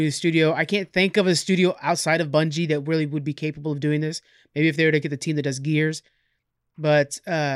new studio, I can't think of a studio outside of Bungie that really would be capable of doing this. Maybe if they were to get the team that does Gears, but uh,